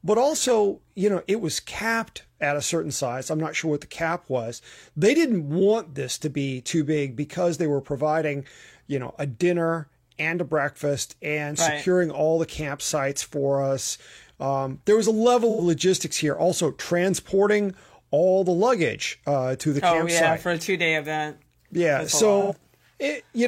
but also, you know, it was capped at a certain size. I'm not sure what the cap was. They didn't want this to be too big because they were providing, you know, a dinner and a breakfast and right. securing all the campsites for us. Um, there was a level of logistics here, also transporting all the luggage uh, to the oh, campsite. Oh yeah, for a two day event. Yeah, so it, you